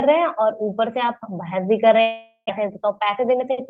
रहे हैं और ऊपर से आप बहस भी कर रहे पैसे देता हूँ पैसे देने से